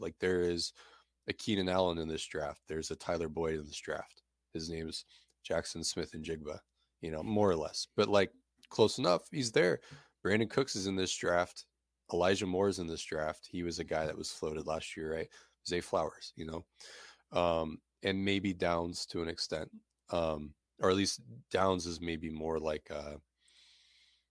like there is a Keenan Allen in this draft. There's a Tyler Boyd in this draft. His name's Jaxon Smith-Njigba, you know, more or less, but like close enough. He's there. Brandin Cooks is in this draft. Elijah Moore's in this draft. He was a guy that was floated last year, right? Zay Flowers, you know, um, and maybe Downs to an extent, um, or at least Downs is maybe more like uh,